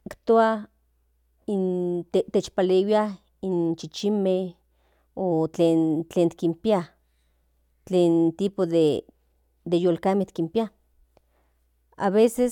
tua techpalihui in chichinme o tlen kinpia tlen tipo de yulkame kinpia aveces